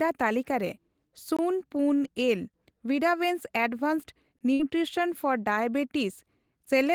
ᱛᱟᱹᱞᱤᱠᱟᱨᱮ ᱥᱩᱱᱹᱯᱩᱱ ᱮᱞ ᱣᱤᱰᱟᱣᱮᱱᱥ ᱮᱰᱵᱷᱟᱱᱥᱰ ᱱᱤᱣᱴᱨᱤᱥᱚᱱ ᱯᱷᱚᱨ ᱰᱟᱭᱟᱵᱮᱴᱤᱥ ᱥᱮᱞᱮᱫ